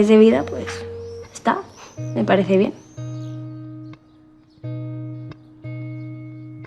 de vida, pues está, me parece bien.